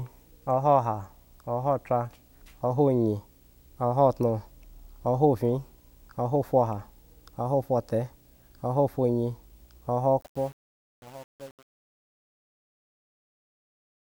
oha ha oha tra oha anyi, oha tno, oha fin, oha fuha, oha fute, oha funyi, oha khpo, oha khpo kyin, oha khpo ha.